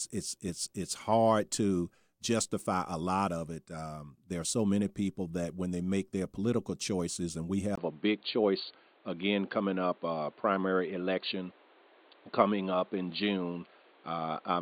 it's it's it's hard to justify a lot of it. Um, there are so many people that when they make their political choices, and we have a big choice again coming up, uh, primary election coming up in June. Uh, I'm